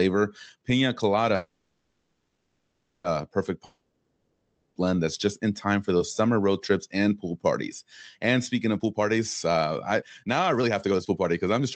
flavor, Pina Colada, perfect blend that's just in time for those summer road trips and pool parties. And speaking of pool parties, uh, I now I really have to go to this pool party because I'm just